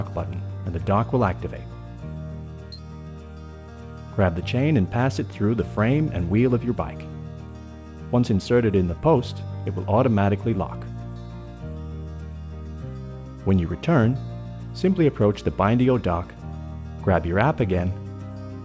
button, and the dock will activate. Grab the chain and pass it through the frame and wheel of your bike. Once inserted in the post, it will automatically lock. When you return, simply approach the Bindio dock, grab your app again,